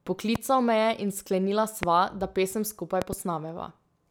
Poklical me je in sklenila sva, da pesem skupaj posnameva.